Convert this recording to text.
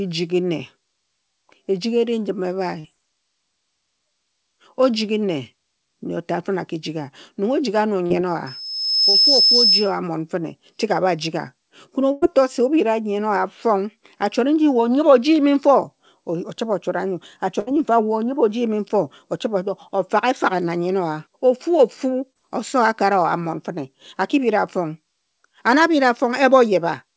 jighi nne. Ejik eri njim ebhae. Ojighi nne, nyo tat fine aki jigha. Nong ojigha ano nyen owa, ofu ofu oji mmon owa fine, tig abha jigha. Khin ebhu oto se obhira nyen owa fong, achori nji, we onyip oji yimi mfo ochibhe ochora nyo, achori nji fa we onyip o ji yimi nfo achibhe ofagha efaghe na nyen owa. Ofu ofu osowo akara owa mmon fine, a ki bhiri wa fong. And abhiri wa fong, emo yebhe.